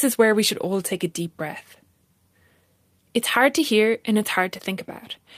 is where we should all take a deep breath. It's hard to hear and it's hard to think about.